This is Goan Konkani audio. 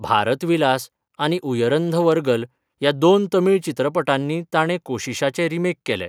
भारतविलास' आनी 'उयरंधवर्गल' ह्या दोन तमिळ चित्रपटांनी ताणें कोशीशाचें रिमेक केलें.